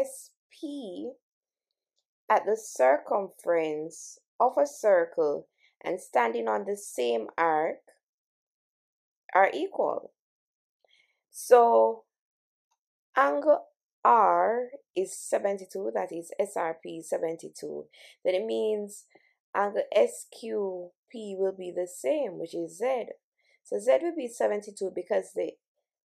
SP at the circumference of a circle and standing on the same arc are equal. So angle R is 72, that is SRP 72, then it means angle uh, SQP will be the same, which is Z. So Z will be 72 because they,